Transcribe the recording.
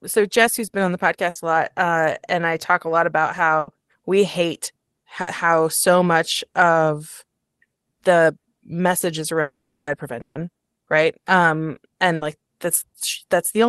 so Jess, who's been on the podcast a lot, uh, and I talk a lot about how we hate h- how so much of the messages around prevention, right? Um, and like that's that's the